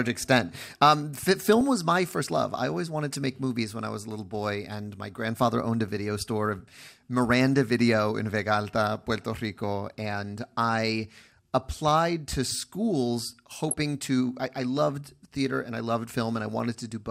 extent. Um, f- film was my first love. I always wanted to make movies when I was a little boy, and my grandfather owned a video store, Miranda Video in Vega Alta, Puerto Rico, and I applied to schools hoping to. I, I loved theater and I loved film, and I wanted to do